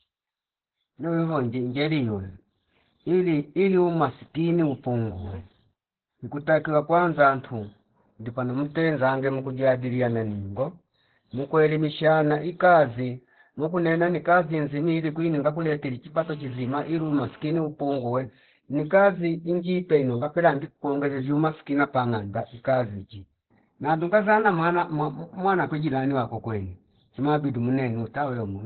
Nevivo ndenjeli iyoyu ili- iliu umaskinu upungue ni kutakiwa kwanza ntu ndipanu mte zange mkujidalia neningo mukwe elimishana ikazi mukunena ni kazi inzinyi ili kwini ngakule eteri chipa pache zima ilu umaskini upunguwe ni kazi injipeno ngapela ndik kulonge ziu umaskina pananganda kazichi na ndunga zana mwana mwa- mwana kwe jilani wako kweni chumaa bidu mnenota weomo